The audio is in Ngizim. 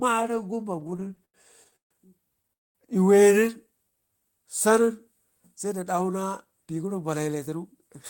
marem gunbak gu nən i'wee nən sanun se dawuna be gəri bakele tunu